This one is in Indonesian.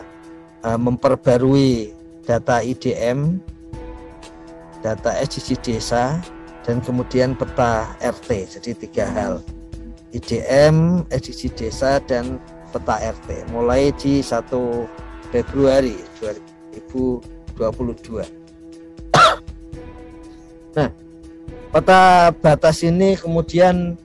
uh, memperbarui data IDM data SDG desa dan kemudian peta RT jadi tiga hal IDM SDG desa dan peta RT mulai di 1 Februari 2022. Nah, peta batas ini kemudian